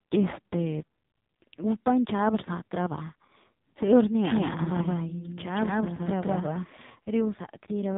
este wpranchab sakraba, seornianaba linchabsakraba reusak